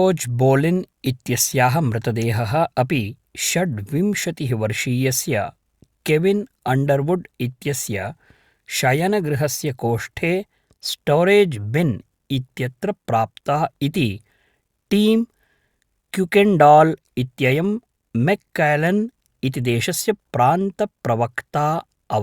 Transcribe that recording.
जैमिरोज्बोलिन् इत्यस्याः मृतदेहः अपि षड्विंशतिः वर्षीयस्य केविन् अंडर्वुड् इत्यस्य शयनगृहस्य कोष्ठे स्टौरेज् बिन् इत्यत्र प्राप्ता इति टीम् क्युकेण्डाल् इत्ययं मैक्क्लेन् इति देशस्य प्रान्तप्रवक्ता